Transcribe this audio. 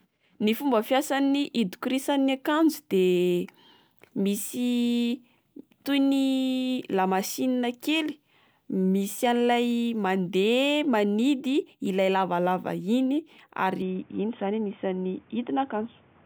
Ny fomba fiasan'ny hidikorisan'ny akanjo de misy toy ny lamasinina kely misy an'ilay mande manidy ilay lavalava iny ary iny zany anisan'ny hidin'akanjo.